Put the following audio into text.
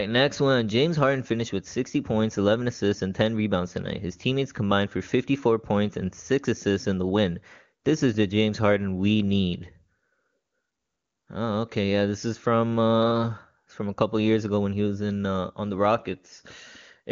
next one. James Harden finished with 60 points, 11 assists, and 10 rebounds tonight. His teammates combined for 54 points and 6 assists in the win. This is the James Harden we need. Oh, okay. Yeah, this is from uh from a couple years ago when he was in uh, on the Rockets. It